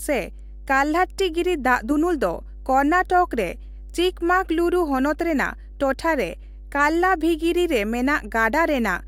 ᱥᱮ ᱠᱟᱞᱦᱟᱴᱴᱤᱜᱤᱨᱤ ᱫᱟᱜᱫᱩᱱᱩᱞ ᱫᱚ ᱠᱚᱨᱱᱟᱴᱚᱠ ᱨᱮ ᱪᱤᱠᱢᱢᱟᱸᱜᱽᱞᱩᱨᱩ ᱦᱚᱱᱚᱛ ᱨᱮᱱᱟᱜ ᱴᱚᱴᱷᱟ ᱨᱮ ᱠᱟᱞᱞᱟᱛᱷᱤᱜᱤᱨᱤ ᱨᱮ ᱢᱮᱱᱟᱜ ᱜᱟᱰᱟ ᱨᱮᱱᱟᱜ